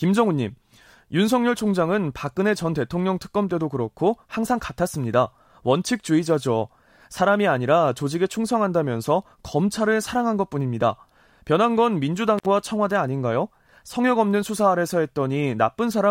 김정우님, 윤석열 총장은 박근혜 전 대통령 특검 때도 그렇고 항상 같았습니다. 원칙주의자죠. 사람이 아니라 조직에 충성한다면서 검찰을 사랑한 것 뿐입니다. 변한 건 민주당과 청와대 아닌가요? 성역 없는 수사 아래서 했더니 나쁜 사람